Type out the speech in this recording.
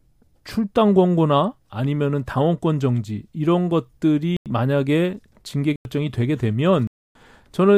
출당 권고나 아니면은 당원권 정지 이런 것들이 만약에 징계 결정이 되게 되면 저는